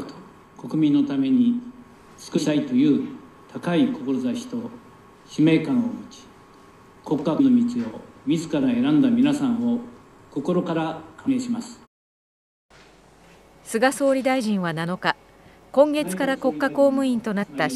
と国民のために尽くしたいという高い志と使命感を持ち国家公の道を自ら選んだ皆さんを心から歓迎します菅総理大臣は7日今月から国家公務員となった